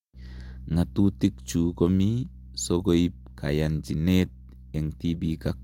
Ng'atutichu komii sokoip kayanchiniet eng tibiik ak